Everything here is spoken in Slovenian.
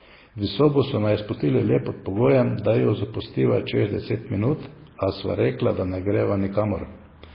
V sobo so naju spustili le pod pogojem, da jo zapustiva čez deset minut, a sva rekla, da ne greva nikamor.